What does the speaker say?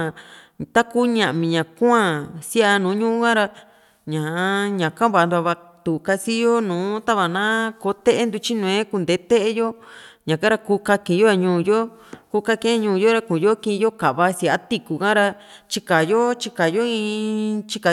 taku ñami ña kua´n sia nùù ñuu ka´ra ñaa ñaka vantua va´a tu kasiyo nuu tava na ko´te ntutyinue kunte yo ñaka ra kuu kakiyo a ñuu yo ku kake a ñuu e ra kuu´yo kii´n yo kava siaa tiikú ha´ra tyika yo tyika yo in tyikayo